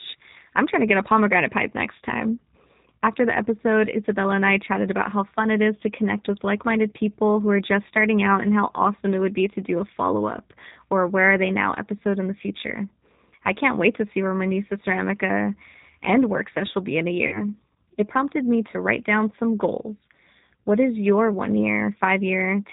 I'm trying to get a pomegranate pipe next time. After the episode, Isabela and I chatted about how fun it is to connect with like minded people who are just starting out and how awesome it would be to do a follow up or Where Are They Now episode in the future. I can't wait to see where Munisa Ceramica and Worksesh will be in a year. It prompted me to write down some goals what is your one year, five year,